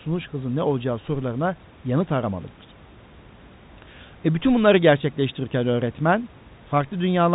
sunuş hızı ne olacağı sorularına yanıt aramalıdır. E bütün bunları gerçekleştirirken öğretmen, farklı dünyalardan